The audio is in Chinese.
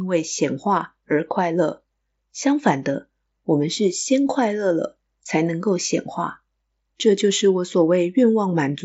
为显化而快乐，相反的，我们是先快乐了才能够显化。这就是我所谓愿望满